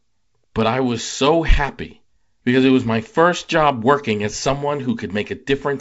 but I was so happy because it was my first job working as someone who could make a difference